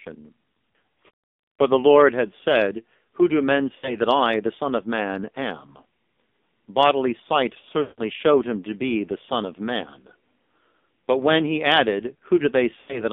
For the Lord had said, Who do men say that I, the Son of Man, am? Bodily sight certainly showed him to be the Son of Man. But when he added, Who do they say that